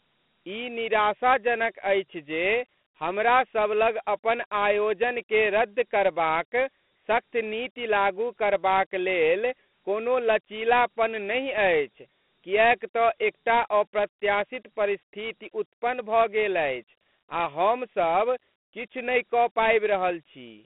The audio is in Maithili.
ई निराशाजनक अछि जे हमरा सभ लग अपन आयोजनकेँ रद्द करबाक सख्त नीति लागू करबाक लेल कोनो लचीलापन नहि अछि, किएक तँ एकटा अप्रत्याशित परिस्थिति उत्पन्न भऽ गेल अछि आ हमसब किछु नहि कऽ पाबि रहल छी।